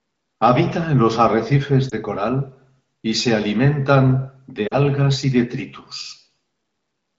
Habita en los arrecifes de coral y se alimentan de algas y detritus.